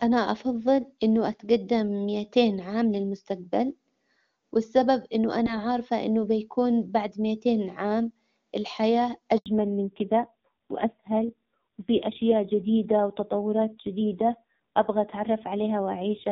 أنا أفظل إنه أتجدم ميتين عام للمستجبل، والسبب إنه أنا عارفة إنه بيكون بعد ميتين عام الحياة أجمل من كذا وأسهل، وفيه أشياء جديدة وتطورات جديدة أبغى أتعرف عليها وأعيشها،